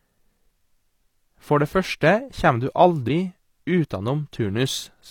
For det første kjem du aldri utanom turnus -